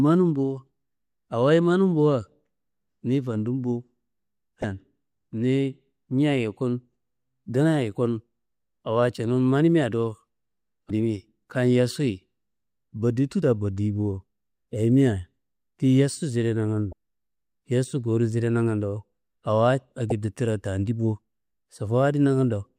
manum bo. Awoyi manum bowa niyi fandum bo, ayimia niyi ñea yukun, ndana yukun awo cinum manimea do fandimi. Yessuyi boditu daa bodi bo, ayimia ti yessu sire nangando, yessu kerun sire nangando awa akedo tiro tandi bo, sofowo adi nangando